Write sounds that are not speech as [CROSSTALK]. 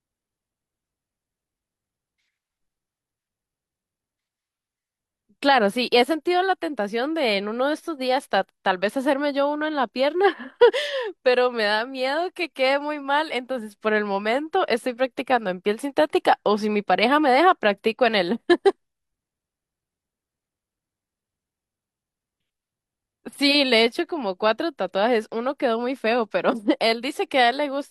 Claro, sí, he sentido la tentación de en uno de estos días ta- tal vez hacerme yo uno en la pierna, [LAUGHS] pero me da miedo que quede muy mal, entonces por el momento estoy practicando en piel sintética o si mi pareja me deja, practico en él. Sí, le he hecho como cuatro tatuajes. Uno quedó muy feo, pero [LAUGHS] él dice que a él le gusta,